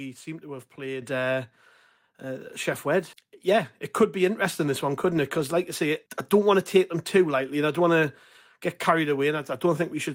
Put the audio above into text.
we seem to have played uh, uh, Sheff Wed. Yeah, it could be interesting this one, couldn't it? Because like I say, I don't want to take them too lightly and I don't want to get carried away and I, don't think we should